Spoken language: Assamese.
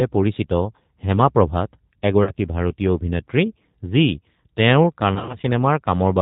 পৰিচিত হেমা প্ৰভাথ এগৰাকী ভাৰতীয় অভিনেত্ৰী যি তেওঁঁৰ কানাড়া চিনেমাৰ কামৰ